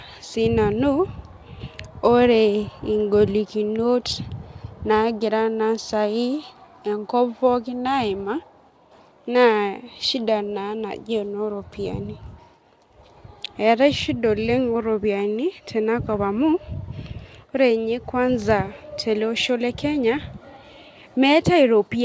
sinanu ore Ing'olikinot nagira sai enkop pookin aimaa na shida na naji enooropiyiani, eetae shida naji enoropiyani ore nye kelwanza teleosho lekenya metai ropiyani